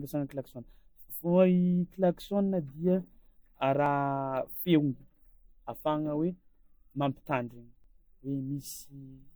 fampiasana klaxon f- fao i klaxon dia a raha feo ahafahagna hoe mampitandrigny hoe misy